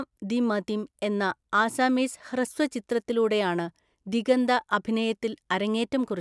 the Matim എന്ന ആസാമീസ് ഹ്രസ്വ ചിത്രത്തിലൂടെയാണ് ദിഗന്ത അഭിനയത്തില്‍ അരങ്ങേറ്റം